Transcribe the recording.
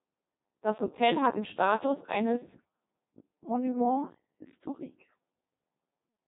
Das Hotel hat den Status eines Monument historique.